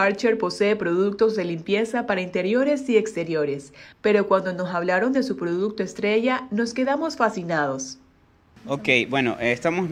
Karcher posee productos de limpieza para interiores y exteriores, pero cuando nos hablaron de su producto estrella, nos quedamos fascinados. Ok, bueno, eh, estamos